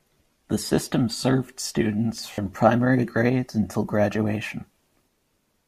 The system served students from primary grades until graduation.